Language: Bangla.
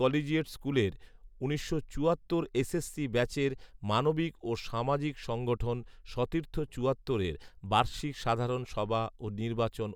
কলেজিয়েট স্কুলের উনিশশো চুয়াত্তর সালের এসএসসি ব্যাচের মানবিক ও সামাজিক সংগঠন সতীর্থ চুয়াত্তরের বার্ষিক সাধারণ সভা ও নির্বাচন